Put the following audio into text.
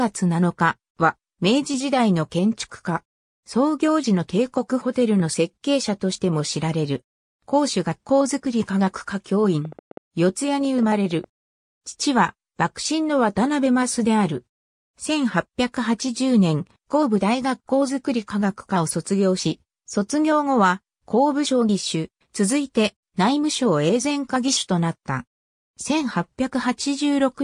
月7日は、明治時代の建築家。創業時の帝国ホテルの設計者としても知られる。公主学校づくり科学科教員。四谷に生まれる。父は、幕臣の渡辺マである。1880年、神戸大学校づくり科学科を卒業し、卒業後は、神部省技手、続いて内務省永全科技手となった。1886